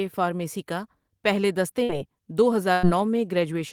pharmacy کا پہلے دستے نے دو ہزار نو میں گریجویشن